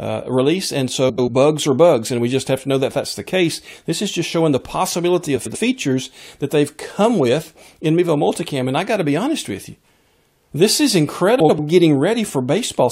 uh, release and so bugs are bugs and we just have to know that that's the case this is just showing the possibility of the features that they've come with in Mevo Multicam and I got to be honest with you this is incredible getting ready for baseball